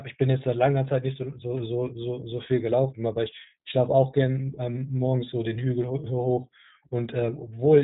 ich bin jetzt seit langer Zeit nicht so, so, so, so, so viel gelaufen, aber ich, ich laufe auch gern ähm, morgens so den Hügel ho hoch. Und äh, obwohl